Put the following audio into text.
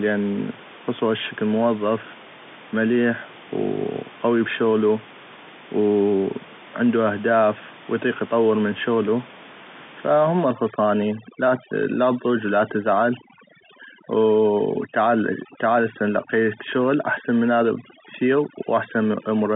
لان خصغو هشكل موظف مليح وقوي بشغلو وعندو اهداف واطيق يطور من شغلو فهما الخصغانين لا تضوج ولا تزعل وتعال هسه نلقيلك شغل احسن من هذا بكثيغ واحسن